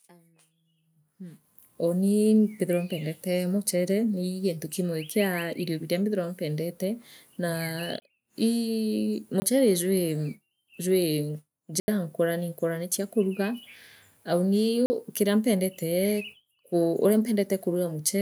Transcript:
Aam uuni imbithaira mpendente muchere ii gintu kimwe kia irio biria mbithaira mpendente naa ii muchere jwi jwi njira nkurani nkurani chia kurugaa aa uu kiria mpendente ku uria mpendete kuruga muchere